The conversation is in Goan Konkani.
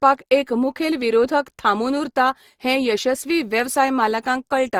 वाडपाक एक मुखेल विरोधक थांबून उरता हें यशस्वी वेवसाय मालकांक कळटा.